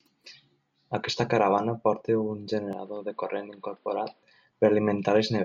Aquesta caravana porta un generador de corrent incorporat per alimentar les